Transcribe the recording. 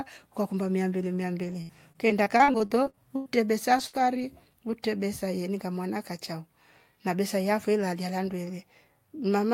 ukakumba mia mbili mia mbili tenda kangoto utebesa sukari, utebesa yeni kamwana kachao na besa yafwe lalalia landwele mnama